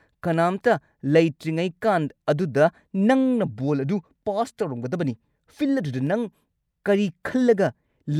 ꯀꯅꯥꯝꯇ ꯂꯩꯇ꯭ꯔꯉꯥꯏꯀꯥꯟ ꯑꯗꯨꯗ ꯅꯪꯅ ꯕꯣꯜ ꯑꯗꯨ ꯄꯥꯁ ꯇꯧꯔꯝꯒꯗꯕꯅꯤ꯫ ꯐꯤꯜꯗ ꯑꯗꯨꯗ ꯅꯪ ꯀꯔꯤ ꯈꯜꯂꯒ